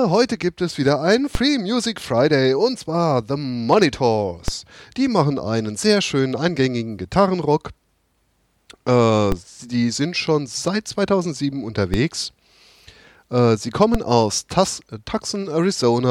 heute gibt es wieder ein Free Music Friday und zwar The Monitors. Die machen einen sehr schönen, eingängigen Gitarrenrock. Uh, die sind schon seit 2007 unterwegs. Uh, sie kommen aus Tucson, Arizona